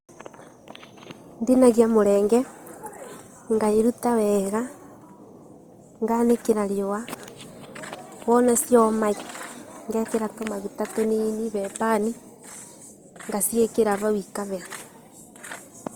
Ndinagia mũrenge, ngairuta weega, nganĩkĩra riũa, wona cioma ngekĩra tũmaguta tũnini he pan, ngaciĩkĩra ngaciĩkĩra vau ikahĩa.